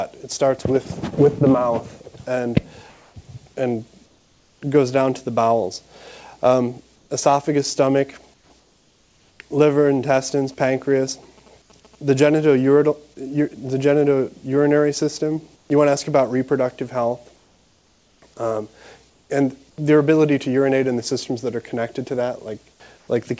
It starts with with the mouth and and goes down to the bowels, um, esophagus, stomach, liver, intestines, pancreas, the genitourinary the system. You want to ask about reproductive health, um, and their ability to urinate in the systems that are connected to that, like like the